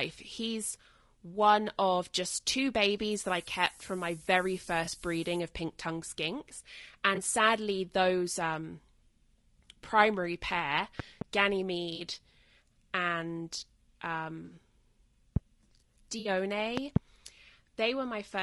He's one of just two babies that I kept from my very first breeding of pink tongue skinks. And sadly, those um, primary pair, Ganymede and um, Dione, they were my